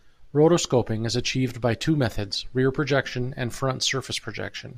Rotoscoping is achieved by two methods, rear projection and front surface projection.